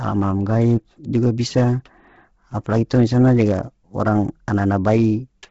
alam-alam gaib juga bisa apalagi tong di sana jaga orang ana-ana bayi